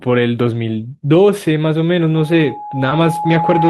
por el 2012, más o menos, no sé, nada más me acuerdo